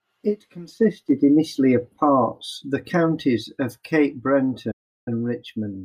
It consisted initially of parts the Counties of Cape Breton and Richmond.